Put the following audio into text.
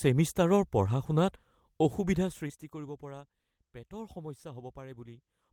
ছেমিষ্টাৰৰ পঢ়া-শুনাত অসুবিধা সৃষ্টি কৰিব পৰা পেটৰ সমস্যা হ’ব পাৰে বুলি মই